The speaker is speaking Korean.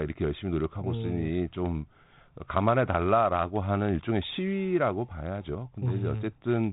이렇게 열심히 노력하고 음. 있으니 음. 좀 감안해 달라라고 하는 일종의 시위라고 봐야죠. 근데 이제 음. 어쨌든